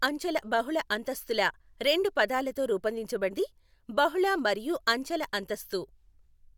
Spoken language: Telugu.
బహుళ అంతస్తుల రెండు పదాలతో రూపొందించబడింది బహుళ మరియు అంచెల అంతస్తు.